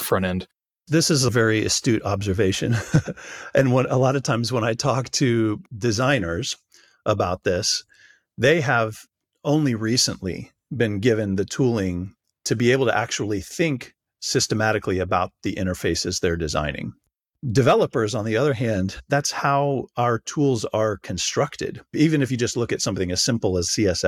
front end. This is a very astute observation. and when, a lot of times when I talk to designers about this, they have only recently been given the tooling to be able to actually think systematically about the interfaces they're designing. Developers, on the other hand, that's how our tools are constructed. Even if you just look at something as simple as CSS,